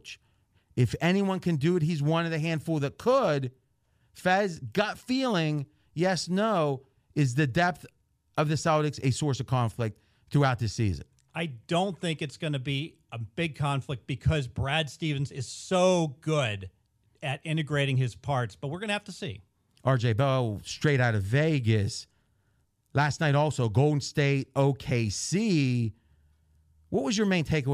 If anyone can do it, he's one of the handful that could. Fez, gut feeling, yes, no is the depth of the Celtics a source of conflict throughout this season? I don't think it's going to be a big conflict because Brad Stevens is so good at integrating his parts, but we're going to have to see. RJ Bell, straight out of Vegas. Last night, also, Golden State, OKC. What was your main takeaway